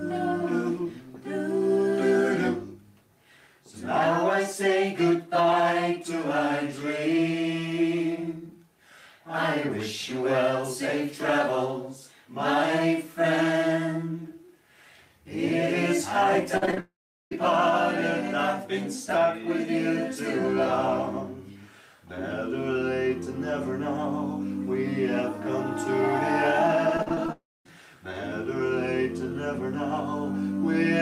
Wish you well, safe travels, my friend. It is high time parted, I've been stuck with you too long. Better late than never now, we have come to Better late than never now, we